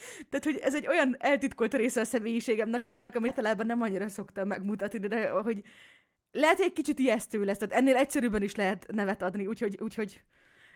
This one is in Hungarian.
tehát, hogy ez egy olyan eltitkolt része a személyiségemnek, amit általában nem annyira szoktam megmutatni, de hogy lehet, hogy egy kicsit ijesztő lesz, tehát ennél egyszerűbben is lehet nevet adni, úgyhogy, úgyhogy